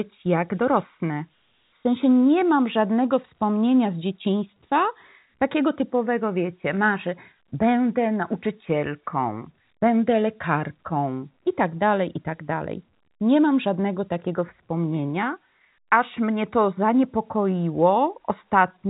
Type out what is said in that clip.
być jak dorosnę sensie nie mam żadnego wspomnienia z dzieciństwa, takiego typowego, wiecie, marzy, będę nauczycielką, będę lekarką i tak dalej, i tak dalej. Nie mam żadnego takiego wspomnienia, aż mnie to zaniepokoiło ostatnio